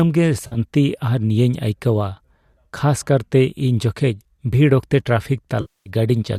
ᱜᱮ ᱥᱟᱱᱛᱤ ᱟᱨ ᱱᱤᱭᱟᱹᱭᱤᱧ ᱟᱹᱭᱠᱟᱹᱣᱟ ᱠᱷᱟᱥ ᱠᱟᱨᱛᱮ ᱤᱧ ᱡᱚᱠᱷᱮᱡ ᱵᱷᱤᱲ ᱚᱠᱛᱮ ᱴᱨᱟᱯᱷᱤᱠ ᱛᱟᱞᱟ ᱜᱟᱹᱰᱤᱧ